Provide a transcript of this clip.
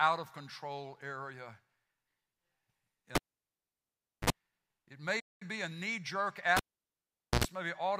out of control area in It may be a knee jerk just maybe